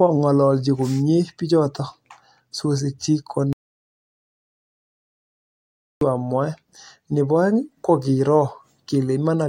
kwangololchi bichotok ii